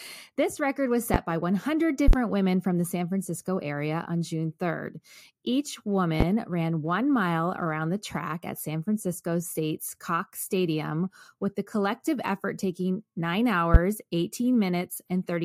This record was set by 100 different women from the San Francisco area on June 3rd. Each woman ran one mile around the track at San Francisco State's Cox Stadium, with the collective effort taking 9 hours, 18 minutes, and